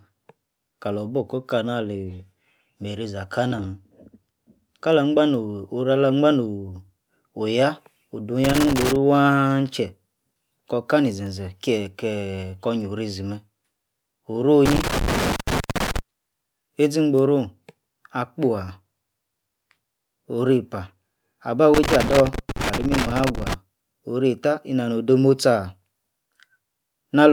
kalor borkoka anah, meirizi akana meh, kah angban no'h orah lah gbanooh oyah, o'h-dun-yah ni-ingboru waaaahh tche kor kana ni zen-zen kie-keeh kor nyio- rizi meh, oro-onyi. ezi-ingborone akpo- ah? orei-pah, aba-weijei ador kali mimor aguah? orietah, inano-demotsi ah? Na